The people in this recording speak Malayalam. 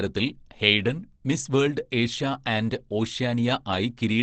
Hayden, 'Miss World Asia and Oceania' ആയി